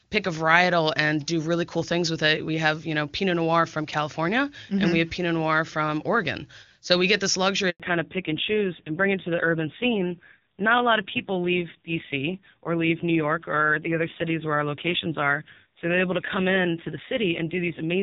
pick a varietal and do really cool things with it. We have you know Pinot Noir from California, mm-hmm. and we mm-hmm. have Pinot Noir from Oregon. So we get this luxury kind of pick and choose and bring it to the urban scene not a lot of people leave DC or leave New York or the other cities where our locations are. So they're able to come in to the city and do these amazing